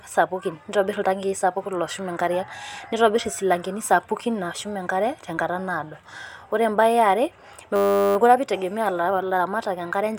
sapukin, neitobir iltankii sapukin ooshum inkariak, neitobir isilankeni sapukin ooshum enkare tenkata naado. Ore ene are, mekue opa eitegemeya ilairamatak enkare